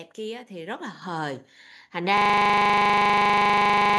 kia á, thì rất là hời thành ra